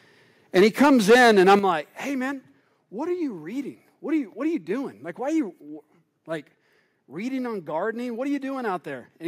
And he comes in, and I'm like, hey, man, what are you reading? what are you, what are you doing? Like, why are you, like, reading on gardening? What are you doing out there? And